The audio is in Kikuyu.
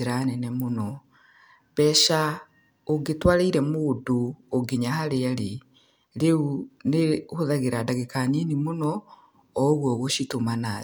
njĩra nene mũno. Mbeca ũngĩtwarĩire mũndũ o nginya harĩa arĩ, rĩu nĩ ũhuthagĩra ndagĩka nini mũno, o ũguo gũcituma na